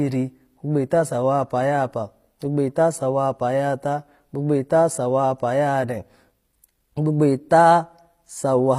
ayihiri, gbogbo eta sawahapa ayahapa, gbogbo eta sawahapa ayahata, gbogbo eta sawahapa ayahane, ogbogbo eta